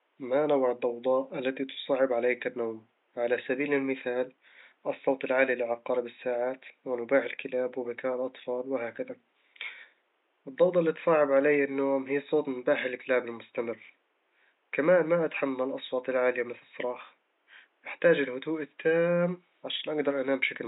ما نوع الضوضاء التي تُصعّب عليك النوم؟ على سبيل المثال: الصوت العالي لعقارب الساعات، ونباح الكلاب، وبكاء الأطفال، وهكذا الضوضاء اللي تصعب علي النوم هي صوت نباح الكلاب المستمر كمان ما أتحمل الأصوات العالية مثل الصراخ أحتاج الهدوء التام عشان أقدر أنام بشكل